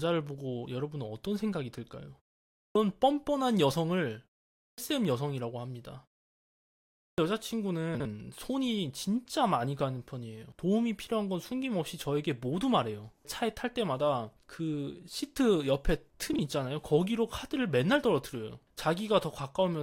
여자를 보고 여러분은 어떤 생각이 들까요? 그런 뻔뻔한 여성을 뺄셈 여성이라고 합니다. 여자친구는 손이 진짜 많이 가는 편이에요. 도움이 필요한 건 숨김없이 저에게 모두 말해요. 차에 탈 때마다 그 시트 옆에 틈 있잖아요. 거기로 카드를 맨날 떨어뜨려요. 자기가 더 가까우면서